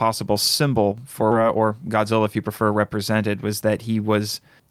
possible symbol for Gojira or Godzilla, if you prefer, represented was that he was